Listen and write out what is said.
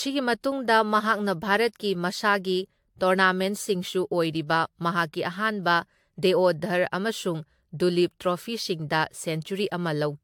ꯃꯁꯤꯒꯤ ꯃꯇꯨꯡꯗ ꯃꯍꯥꯛꯅ ꯚꯥꯔꯠꯀꯤ ꯃꯁꯥꯒꯤ ꯇꯣꯔꯅꯥꯃꯦꯟꯠꯁꯤꯡꯁꯨꯨ ꯑꯣꯏꯔꯤꯕ ꯃꯍꯥꯛꯀꯤ ꯑꯍꯥꯟꯕ ꯗꯦꯑꯣꯙꯔ ꯑꯃꯁꯨꯡ ꯗꯨꯂꯤꯞ ꯇ꯭ꯔꯣꯐꯤꯁꯤꯡꯗ ꯁꯦꯟꯆꯨꯔꯤ ꯑꯃ ꯂꯧꯈꯤ꯫